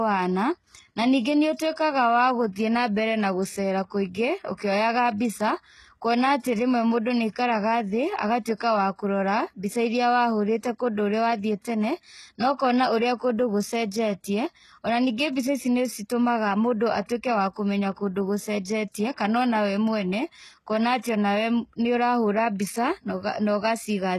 kũhana. Na ningĩ nĩ ũtuĩkaga wa gũthiĩ na mbere na gũcera kũingĩ ũkĩoyaga mbica, kuona atĩ rĩmwe mũndũ nĩ aikaraga thĩ agatuĩka wa kũrora mbica irĩa wahũrĩte kũndũ ũrĩ wathiĩ tene na ũkona ũrĩa kũndũ gũcenjetie. Ona ningĩ mbica ici nĩ citũmaga mũndũ atuĩke wa kũmenya kũndũ gũcenjetie kana ona we mwene. Ũkona atĩ nĩ ũrahũra mbica na ũgaciga